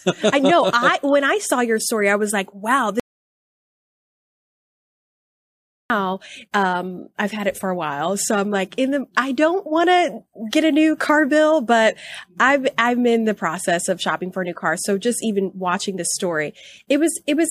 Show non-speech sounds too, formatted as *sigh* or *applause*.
I know. *laughs* I when I saw your story, I was like, "Wow, this now, um, I've had it for a while. So I'm like in the, I don't want to get a new car bill, but I've, I'm in the process of shopping for a new car. So just even watching this story, it was, it was